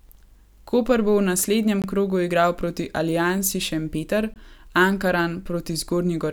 Koper bo v naslednjem krogu igral proti Aliansi Šempeter, Ankaran proti Zgornji